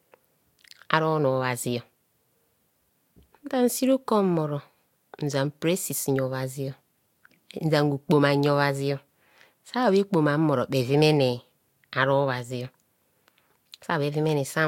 ara onor obhazio nta nsi rukor mmori nsam prasis nyi obhazi nzam okpoma nyi obhazi sa bhe kpoma mmoro bhevumene ara obhazi sa bhe vumene